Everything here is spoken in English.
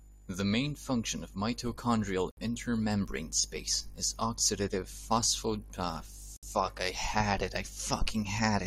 The main function of mitochondrial intermembrane space is oxidative phosphorylation.